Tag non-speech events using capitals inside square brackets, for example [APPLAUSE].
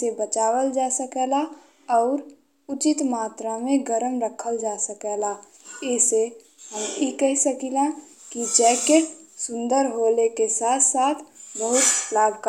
से बचावल जा सकेला और उचित मात्रा में गरम रखल जा सकेला। [NOISE] ई से हम [NOISE] ए कही सकिला कि जैकेट सुंदर होले [NOISE] के साथ साथ बहुत लाभकारी